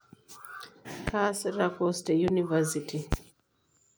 Kaaasita course te University.